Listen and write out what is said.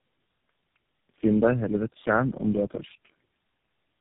Finn deg heller et tjern om du er tørst.